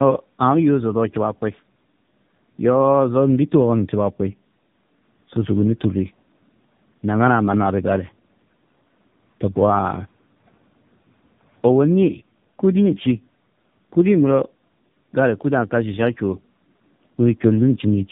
aũ yûo di zodoo čubapi, yoo zo mbî tohoo ni čubapi, su sûguni tûrri, naŋara-ã mannu abi gali, to koo aã. Ôwonni kûdi-ĩ čî, kûdi-ĩ muro gali, kûde-ã ka šiša čûo, kûdi čôllu